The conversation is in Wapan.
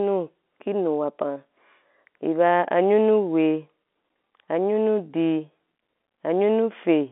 kinu wapan i ba anyunu we, angunu dí, angunu fe,